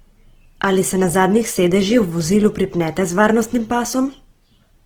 Ali se na zadnjih sedežih v vozilu pripnete z varnostnim pasom?